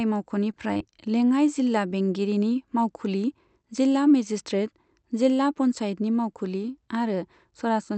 मावख'निफ्राय लेङाइ जिल्ला बेंगिरिनि मावखुलि, जिल्ला मेजिस्ट्रेट, जिल्ला पन्चायतनि मावखुलि आरो सरासनस्रायै